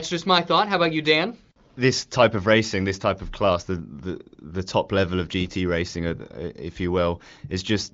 just my thought. How about you, Dan? this type of racing, this type of class, the, the, the top level of GT racing, uh, if you will, is just